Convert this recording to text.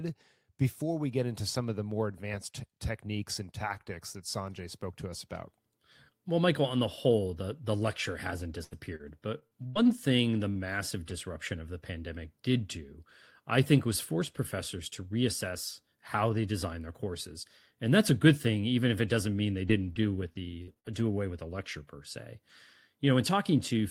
before we get into some of the more advanced techniques and tactics that Sanjay spoke to us about? Well, Michael, on the whole, the, the lecture hasn't disappeared. But one thing the massive disruption of the pandemic did do, I think, was force professors to reassess how they design their courses. And that's a good thing, even if it doesn't mean they didn't do with the do away with the lecture per se you know, in talking to